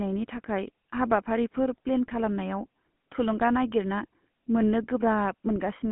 थाखाय हाबाफारिफोर प्लेन खालामनायाव थुलुंगा नागिरना मोन्नो गोब्राब मोनगासिनो